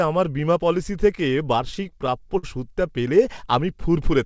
আমার বীমা পলিসি থেকে বার্ষিক প্রাপ্য সুদটা পেলে আমি ফুরফুরে